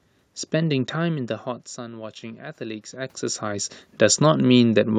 spending time in the hot sun watching athletes exercise does not mean that